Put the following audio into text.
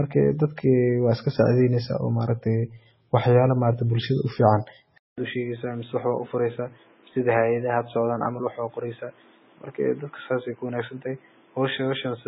amrka dadki wad iskasacideyneysa oo maaragte waxyala bulshada ufican ayad ushegeysa mise waxbad ufure sida hayadaha hada socdan camal waxbad qoreysa marka dadka sidas kuwanagsantahay howshan